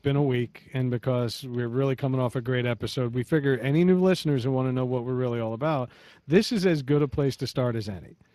been a week and because we're really coming off a great episode, we figure any new listeners who want to know what we're really all about, this is as good a place to start as any.